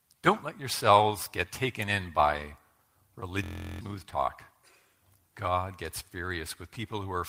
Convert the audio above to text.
Don't let yourselves get taken in by religious smooth talk. God gets furious with people who are